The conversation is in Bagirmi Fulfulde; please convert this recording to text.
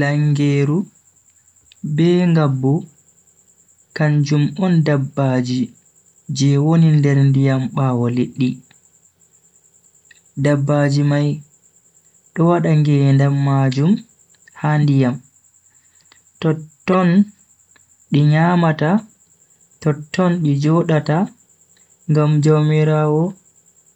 Gilangeeru, be ngabbu kanjum on dabbaaji je woni nder ndiyam bawo liddi, dabbaji mai do wada ngedam majum ha ndiyam, totton di nyamata totton di jodata ngam jaumiraawo